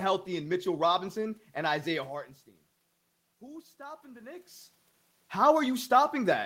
healthy in Mitchell Robinson and Isaiah Hartenstein. Who's stopping the Knicks? How are you stopping that?